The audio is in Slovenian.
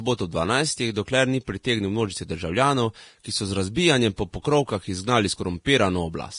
soboto ob dvanajstih, dokler ni pritegnil množice državljanov, ki so z razbijanjem po pokrovkah izgnali skorumpirano oblast.